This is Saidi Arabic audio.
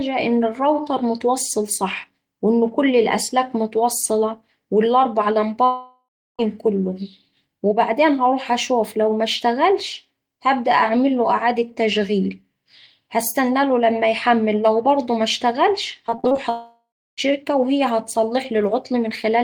إن الراوتر متوصل صح وإن كل الأسلاك متوصلة والأربع لمبات كلهم، وبعدين هروح أشوف لو مشتغلش هبدأ أعمله إعادة تشغيل، هستناله لما يحمل لو برضه مشتغلتش بالشركة وهي هتصلحلي العطل من خلال